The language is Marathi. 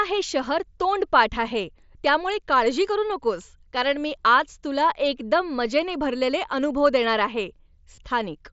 हे शहर तोंडपाठ आहे, त्यामुळे काळजी करू नकोस, कारण मी आज तुला एकदम मजेने भरलेले अनुभव देणार आहे. स्थानिक